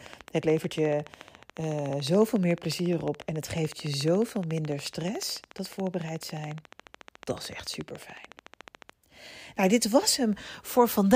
het levert je eh, zoveel meer plezier op en het geeft je zoveel minder stress, dat voorbereid zijn. Dat is echt super fijn. Nou, dit was hem voor